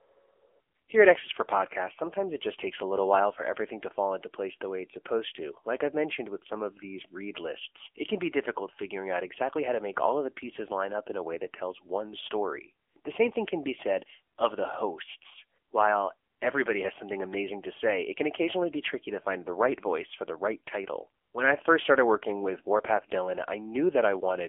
Here at is for Podcasts, sometimes it just takes a little while for everything to fall into place the way it's supposed to. Like I've mentioned with some of these read lists, it can be difficult figuring out exactly how to make all of the pieces line up in a way that tells one story. The same thing can be said of the hosts. While everybody has something amazing to say, it can occasionally be tricky to find the right voice for the right title. When I first started working with Warpath Dylan, I knew that I wanted